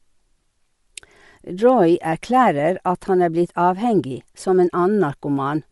Roy erklærer at han er blitt avhengig, som en annen narkoman,